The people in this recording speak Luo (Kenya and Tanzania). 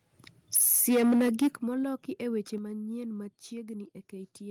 Siemna gik moloki e weche manyien machiegni e ktn